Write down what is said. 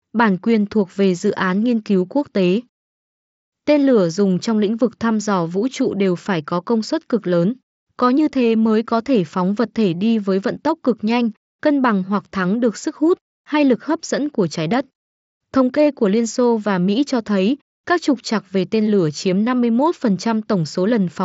Bản quyền thuộc về dự án nghiên cứu quốc tế. Tên lửa dùng trong lĩnh vực thăm dò vũ trụ đều phải có công suất cực lớn. Có như thế mới có thể phóng vật thể đi với vận tốc cực nhanh, cân bằng hoặc thắng được sức hút hay lực hấp dẫn của trái đất. Thống kê của Liên Xô và Mỹ cho thấy các trục trặc về tên lửa chiếm 51% tổng số lần phóng